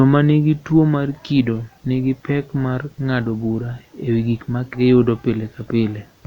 Joma nigi tuwo mar kido nigi pek mar ng�ado bura e wi gik ma giyudo pile ka pile.